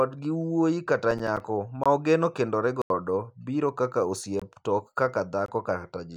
joodgi wuoyi kata nyako ma ogeno kendore godo biro kaka osiep to ok kaka dhako kata